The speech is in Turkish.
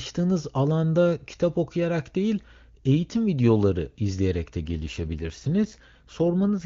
çalıştığınız alanda kitap okuyarak değil, eğitim videoları izleyerek de gelişebilirsiniz. Sormanız